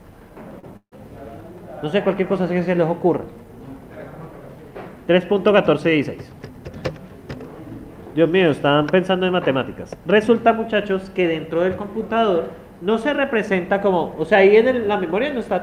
No sé, cualquier cosa que se les ocurra. 3.1416. Dios mío, estaban pensando en matemáticas. Resulta, muchachos, que dentro del computador no se representa como, o sea, ahí en la memoria no está